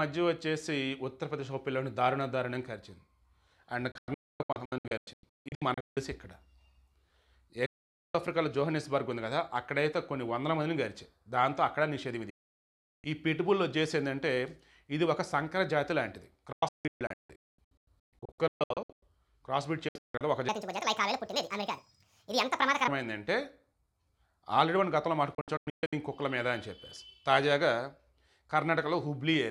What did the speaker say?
మధ్య వచ్చేసి ఉత్తరప్రదేశ్ ఒక పిల్లని దారుణ దారుణం గరిచింది అండ్ కర్ణాటకలో కొంతమందిని గరిచింది ఇది మనకు తెలిసి ఇక్కడ ఆఫ్రికాలో జోహనిస్బర్గ్ ఉంది కదా అక్కడైతే కొన్ని వందల మందిని గరిచాయి దాంతో అక్కడ నిషేధం ఈ పిట్బుల్ వచ్చేసి ఏంటంటే ఇది ఒక సంకర జాతి లాంటిది క్రాస్ బ్రీడ్ లాంటిది కుక్కలలో క్రాస్ బీట్ చేస్తుంటారు కదా ఒక జాతి నుంచి ఇంకో జాతి లైక్ కావేలో పుట్టింది ఇది అమెరికా అది ఇది ఎంత ప్రమాదకరమైందంటే ఆల్రెడీ మన గతంలో కొన్ని చోట నిషేధం కుక్కల మీద అని చెప్పేసి తాజాగా కర్ణాటకలో హుబ్లీ